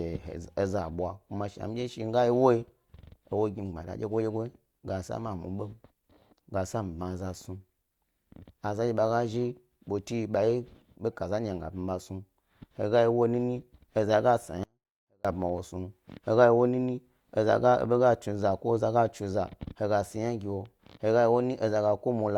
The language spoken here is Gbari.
dye eza bwa, shni ndye mi shi miga yi ewoyi ha dye ge mi gbmada dyego dyego yasa ma mu ebem, gas a mi pmya za snu, aza ga zhi busi ɓe kazanyi yna mi ga pmya ɓa snu, he ga yi woyi nini e za ga sniya ga pmya wo snu, hegayi wo nini ebo gat so za ko eza ga tsu za he ga si yna gi wo, he ga yi wo nini eza ga kumula